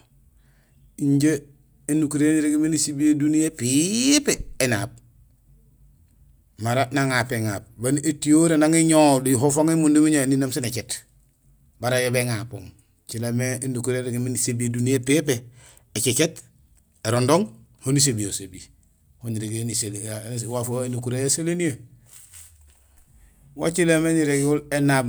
Injé énukuréén yaan irégmé nisébiyé duniya pépé énaab. Mara nañapé ñap baan étiyoree nang iñohol, yo fang imundum iñohol ininoom sin écéét bala yo béŋapoom. Yo écilaam mé énukuréén yaan irégmé nisébiyé duniya pépé; écécéét, érondong, ho nisébiyo sébi. Ho nirégmé nisébiyé waaf wawu, énukuréén yaseléniyé. Wa cilaam mé nurégul énaab